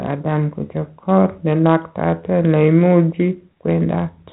Adam kochop koot nenaktate neimuchi kwendaat?